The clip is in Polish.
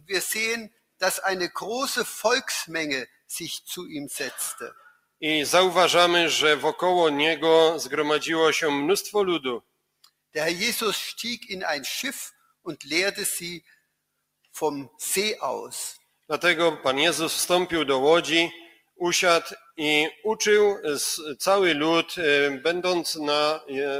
wir sehen, dass eine große Volksmenge sich zu ihm setzte. I zauważamy, że wokoło niego zgromadziło się mnóstwo ludu. Der Herr Jesus stieg in ein Schiff und lehrte sie vom See aus. Dlatego Pan Jezus wstąpił do łodzi, usiadł i uczył cały lud, e, będąc na e,